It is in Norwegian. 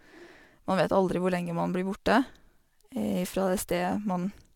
Man vet aldri hvor lenge man blir borte ifra det stedet man